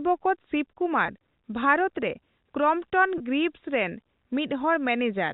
ᱵᱚᱠᱚᱛ ᱥᱤᱵᱠᱩᱢᱟᱨ ᱵᱷᱟᱨᱚᱛ ᱨᱮ Crompton Greaves ᱨᱮᱱ ᱢᱤᱫ ᱦᱚᱲ ᱢᱟᱱᱮᱡᱟᱨ